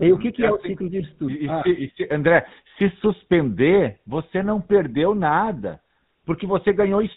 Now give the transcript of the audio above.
e o que, que é assim, o ciclo de estudo? E, ah. se, e se, André, se suspender, você não perdeu nada, porque você ganhou